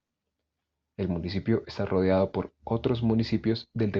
El municipio está rodeado por otros municipios del